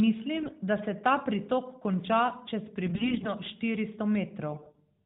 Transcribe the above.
Mislim, da se ta pritok konča čez približno štiristo metrov.